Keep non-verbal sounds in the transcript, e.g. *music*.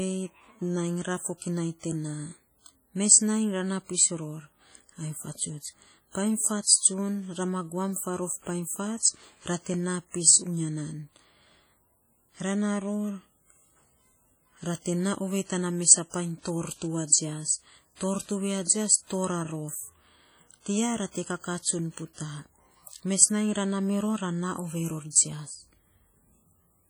nainy fokinai te naa, mes nainy, ra naa pis ror *noise* painy fats tsun, ra ma gumam faarof painy fats. Ra te naa fis uya nan. Ra naa ror, ra te naa ovei tana mes a painy toor tuwa jias, toor a rof. Tiya ra te kakaa tsun peto. Mes nainy na naa miro, ra naa ovei ror jias.